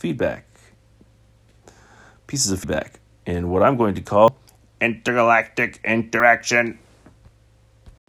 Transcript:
feedback pieces of feedback in what I'm going to call intergalactic interaction.